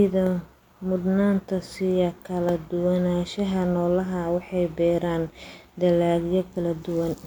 mudnaanta siiya kala duwanaanshaha noolaha waxay beeraan dalagyo kala duwan.